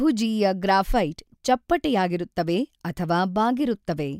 ಷಡ್ಭುಜೀಯ graphite ಚಪ್ಟಟೆಯಾಗಿರುತ್ತವೆ ಅಥವಾ ಬಾಗಿರುತ್ತವೆ.